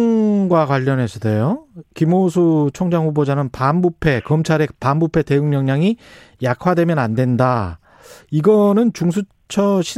중수청과 관련해서도요. 김호수 총장 후보자는 반부패 검찰의 반부패 대응 역량이 약화되면 안 된다. 이거는 중수 거쳐